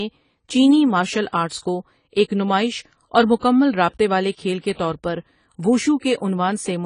چینی martial arts کو ایک نمائش اور مکمل رابطے والے کھیل کے طور پر 'ووشُو' کے عنوان سے